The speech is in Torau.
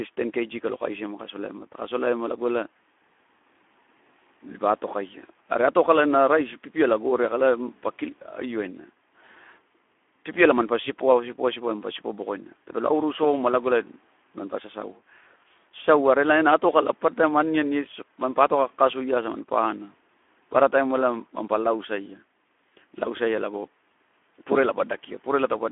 raisi ten kg kalo kaisi ama ka solaiama taka solaiama elae dipa atokaia. Are atokalai ena raisi pipiala goreaka ela pa 'kiu' io waina. Pipiala mampa sipoa, sipoa, sipoa mampa sipo bokoina tape lo auru soma lago ela mampa sasaua. Sasaua, are ena atokala papara taim aniani, mampa atoka kakasuia mampa na. Papara taim uai mampa lausaia, lausaia lago ppurela pa dakia, purela taupa